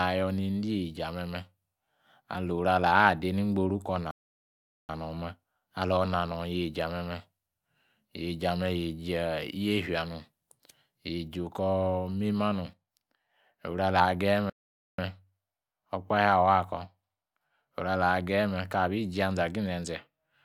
alah yor yejiameme aluwawah ade nigboru kornanorme, aluwananor yejiameme yejiameh yejiefianum yejikor mayhmanum oru-alhagayeme okpahe awakor oru-alhagayeme. Kabi idgianze agi zenze